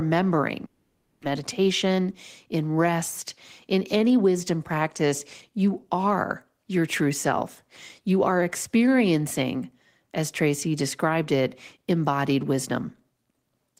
remembering meditation, in rest, in any wisdom practice, you are your true self. You are experiencing, as Tracee described it, embodied wisdom.